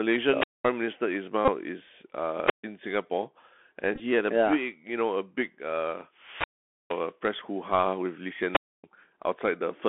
Malaysian Prime Minister Ismail is uh, in Singapore, and he had a yeah. big, you know, a big uh, press hoo ha with Lee Hsien outside the first